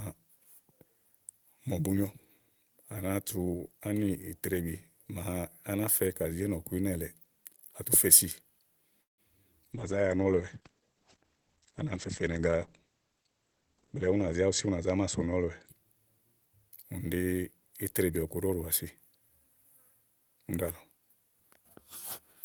mo bu nyo, à nàáa tu ánìtréè bi màa à nà fɛ kà zí éènɔ̀ku ínɛ lèeè, àtu fè si bàáa za ya nɔ̀lɔɔwɛ à nà mi fe fènè ègà awu, blɛ̀ɛ ú nà zí awusi ú nà zá ma sòo nɔ̀lɔɔwɛ úni ɖí ítrébi ɔ̀kúɖɔɖɔ̀sia